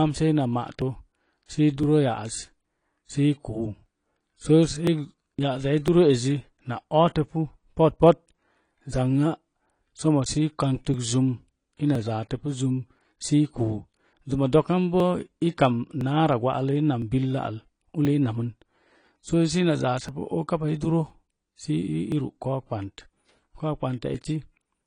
maam saina ma'atə sai durə yaaz yaazna ootə pu pot pot sommo səi kamtək zum ina zaatəpu zum səi kuu dokanbo i kam naara gwa'alloi nam billə ulə i namn ina zasapu ooka səi duro sə iru kou ɓant kita ki'a esaie le'ru'kapa